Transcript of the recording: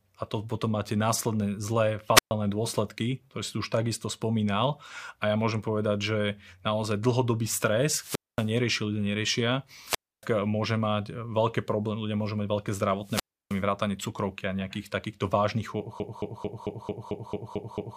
A to potom máte následné zlé, fatálne dôsledky, ktoré si tu už takisto spomínal. A ja môžem povedať, že naozaj dlhodobý stres, nerieši, ľudia neriešia, tak e, môže mať e, veľké problémy, ľudia môžu mať veľké zdravotné vrátanie cukrovky a nejakých takýchto vážnych chorôb.